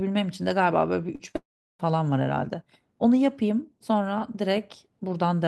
yapabilmem için de galiba böyle bir üç falan var herhalde. Onu yapayım sonra direkt buradan